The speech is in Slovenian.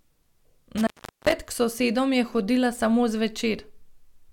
k sosedom je hodila samo zvečer.